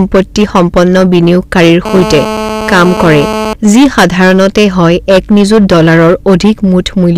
সম্পত্তি সম্পন্ন বিনিয়োগকাৰীৰ সৈতে কাম কৰে যি সাধাৰণতে হয় এক নিযুত ডলাৰৰ অধিক মুঠ